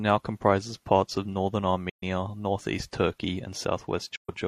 now comprises parts of northern Armenia, northeast Turkey, and southwest Georgia.